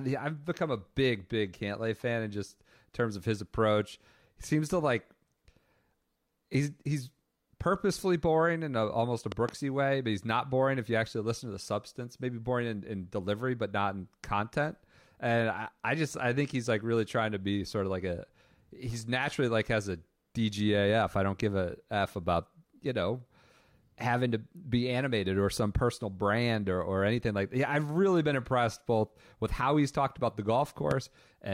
have become a big, big Cantlay fan, in just terms of his approach, he seems to like he's he's purposefully boring in a, almost a Brooksy way, but he's not boring if you actually listen to the substance. Maybe boring in, in delivery, but not in content. And I, I just I think he's like really trying to be sort of like a he's naturally like has a DGAF. I don't give a f about you know having to be animated or some personal brand or, or anything like that. Yeah, I've really been impressed both with how he's talked about the golf course